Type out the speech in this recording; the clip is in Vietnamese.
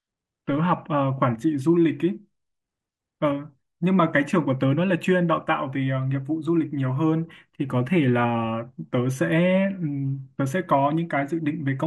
tớ học ờ, quản trị du lịch ý Ờ, nhưng mà cái trường của tớ nó là chuyên đào tạo về ờ, nghiệp vụ du lịch nhiều hơn thì có thể là tớ sẽ ừm, tớ sẽ có những cái dự định về công